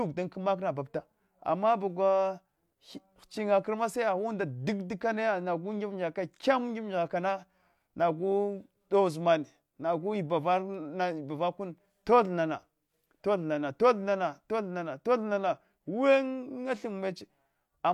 mak dam kama napapta ama bagwa inchinnya krmasaiyagha unda dak dakana nagh ngigh gigha ka da kyanu ngifgigh kana nagu dau-zmane tolth nana tolh nana tolh nana win ya ihim meche